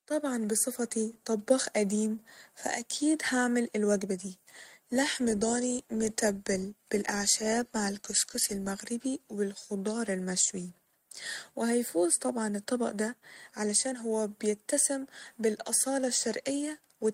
طبعا بصفتي طباخ قديم فأكيد هعمل الوجبة دي ، لحم ضاني متبل بالأعشاب مع الكسكسي المغربي والخضار المشوي ، وهيفوز طبعا الطبق ده علشان هو بيتسم بالأصالة الشرقية